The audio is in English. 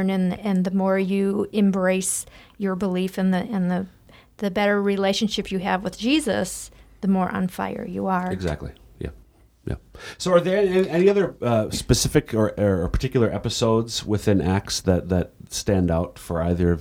and and the more you embrace your belief and the and the the better relationship you have with Jesus, the more on fire you are. Exactly. Yeah. Yeah. So, are there any, any other uh, specific or, or, particular episodes within Acts that, that stand out for either of